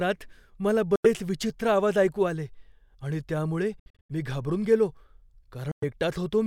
घरात मला बरेच विचित्र आवाज ऐकू आले आणि त्यामुळे मी घाबरून गेलो कारण एकटाच होतो